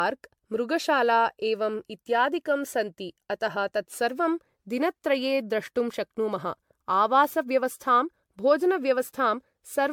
park मृगशाला एवम् इत्यादिकं सन्ति अतः तत्सर्वं दिनत्रये द्रष्टुं शक्नुमः आवासव्यवस्थां भोजनव्यवस्थां